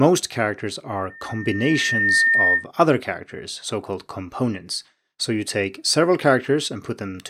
most characters are combinations of other characters, so called components. So you take several characters and put them